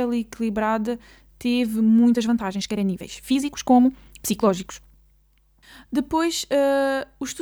e equilibrada teve muitas vantagens, quer a níveis físicos como psicológicos. Depois, uh, os